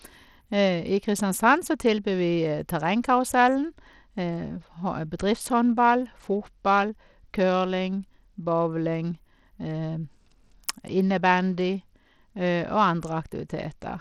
I Kristiansand, så tilbyr vi Terrengkarusellen, f hå bedriftshåndball, fotball, curling, bowling, innebandy, og andre aktiviteter.